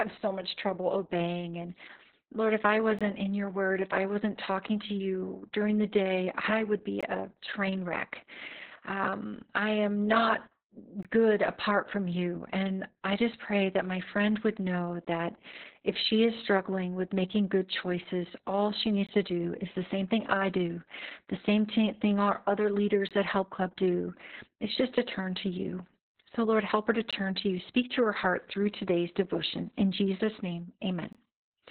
so much trouble obeying and Lord, if I wasn't in your word, if I wasn't talking to you during the day, I would be a train wreck. Um, I am not good apart from you. And I just pray that my friend would know that if she is struggling with making good choices, all she needs to do is the same thing I do, the same t- thing our other leaders at Help Club do. It's just to turn to you. So, Lord, help her to turn to you. Speak to her heart through today's devotion. In Jesus' name, amen.